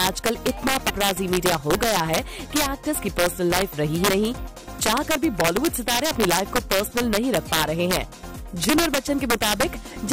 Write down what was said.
आजकल इतना पापराजी मीडिया हो गया है कि एक्टर्स की पर्सनल लाइफ रही ही नहीं चाह कर भी बॉलीवुड सितारे अपनी लाइफ को पर्सनल नहीं रख पा रहे हैं जूनियर बच्चन के मुताबिक